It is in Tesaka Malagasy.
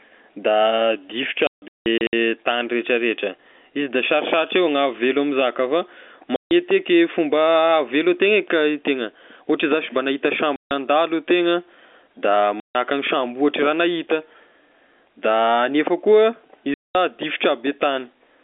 da difitra aby e tany retraretra, izy da sarosarotra eo ny ahavelo amiza ka, fa magnety eky fomba ahavelo e tegna eky e tegna, ohatra zashy mba nahita sambo nandalo e tegna da manakany sambo ohatra raha nahita, da nefa koa izy za difitra aby e tagny